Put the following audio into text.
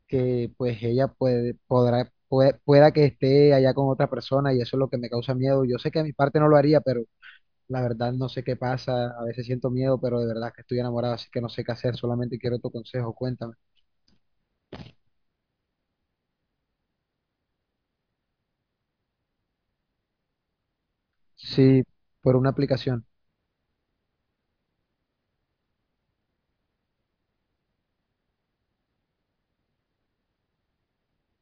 que pues ella puede, podrá, puede- pueda que esté allá con otra persona y eso es lo que me causa miedo. Yo sé que a mi parte no lo haría, pero la verdad no sé qué pasa. A veces siento miedo, pero de verdad que estoy enamorado, así que no sé qué hacer. Solamente quiero tu consejo, cuéntame. Sí, por una aplicación.